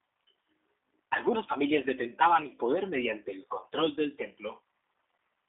Algunas familias detentaban el poder mediante el control del templo.